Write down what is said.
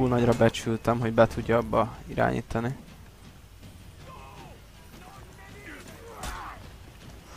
nagyra becsültem, hogy be tudja abba irányítani.